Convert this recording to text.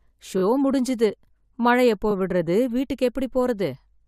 Show முடிஞ்சது. மழை எப்போ விடுறது? வீட்டுக்கு எப்படி போறது?